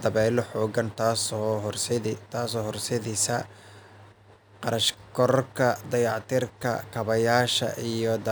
dabaylo xooggan, taasoo horseedaysa kharash kororka dayactirka kaabayaasha iyo